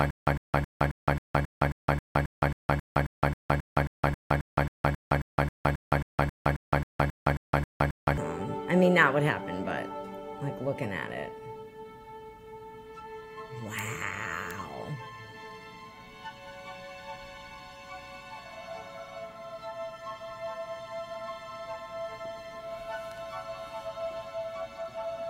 liner awesome. I mean, not what happened, but like looking at it. Wow.